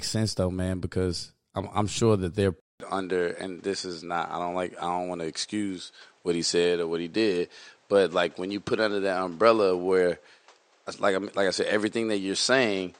sense though, man, because I'm I'm sure that they're put under and this is not I don't like I don't want to excuse what he said or what he did, but like when you put under that umbrella where like I'm like I said everything that you're saying